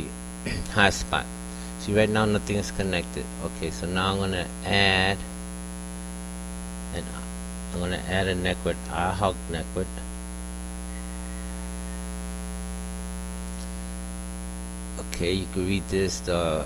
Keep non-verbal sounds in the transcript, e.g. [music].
[clears throat] hotspot. See right now nothing is connected. Okay, so now I'm gonna add, and I'm gonna add a network, I hug network. okay, you can read this. The